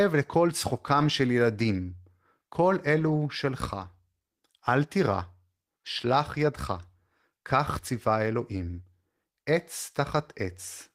לכל צחוקם של ילדים. כל אלו שלך. אל תירא, שלח ידך, כך ציווה אלוהים. עץ תחת עץ,